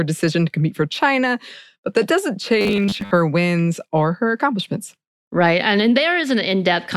decision to compete for China, but that doesn't change her wins or her accomplishments. Right. And, and there is an in depth